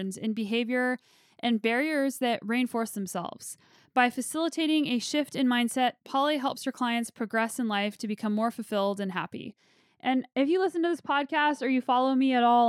in behavior and barriers that reinforce themselves. By facilitating a shift in mindset, Polly helps her clients progress in life to become more fulfilled and happy. And if you listen to this podcast or you follow me at all